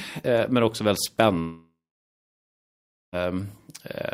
eh, men också väldigt spännande. eh,